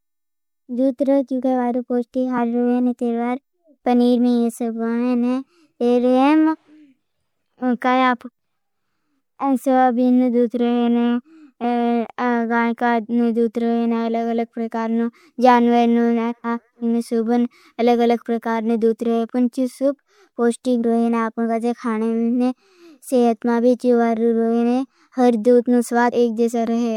दूतरोज्जुकार बारू पॉष्टिक हार रोहेने। तेरे बार पनीरने ये सब रोहेने तेरे रोहेने काई आपका स्वा भीन न दूत रोहेने गानकार न दूत रोहेने अलग अलग प्रकार न जानवर न अलग अलग प्रकार न दूत रोहें। पुंछी सूप पॉष्टिक रोहेने। आपका जे खाने मेंने सेहतना भी चीवार रोहेने। हर दूत न स्वाद एक जैसे रोहे